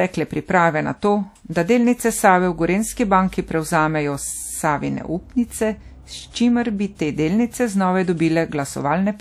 stekle priprave na to, da delnice Save v Gorenjski banki prevzamejo Savine upnice, s čimer bi te delnice znova dobile glasovalne